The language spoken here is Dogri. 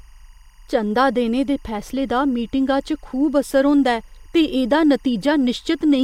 चंदा देने दे फैसले दा मीटिंगा च खूब असर होंदा ऐ ते एह्दा नतीजा निश्चत